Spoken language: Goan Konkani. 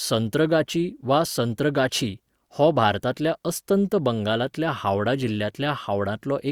संत्रगाची वा संत्रगाछी हो भारतांतल्या अस्तंत बंगालांतल्या हावड़ा जिल्ल्यांतल्या हावडांतलो